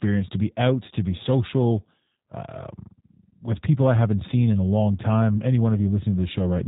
experience to be out, to be social, um, with people I haven't seen in a long time. Any one of you listening to this show right